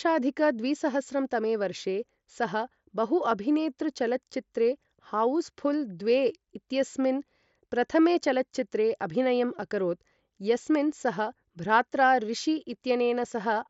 द्विसहस्रं तमे वर्षे सः बहु अभिनेतृ चलच्चित्रे हाउसफुल् द्वे इत्यस्मिन् प्रथमे चलच्चित्रे अभिनयम् अकरोत्, यस्मिन् सः भ्रात्रा ऋषि इत्यनेन सह